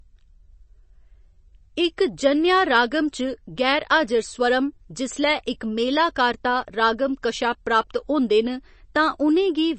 इक जन्या रागम च गैर हाजर स्वरम, जिसलै इक मेलाकार्ता रागम कशा प्राप्त होंदे न, तां उ'नें गी